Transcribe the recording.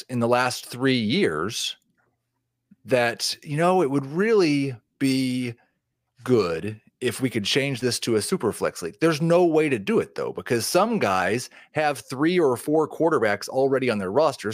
in the last three years that, you know, it would really be good if we could change this to a super flex league. There's no way to do it though, because some guys have three or four quarterbacks already on their roster.